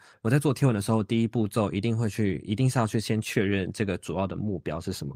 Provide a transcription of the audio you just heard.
我在做贴文的时候，第一步骤一定会去，一定是要去先确认这个主要的目标是什么。